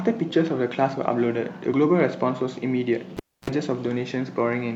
after pictures of the class were uploaded the global response immediate pledges of donations pouring in